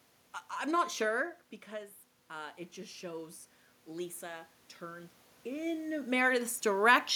I- am not sure because uh, it just shows Lisa turned in Meredith's direction,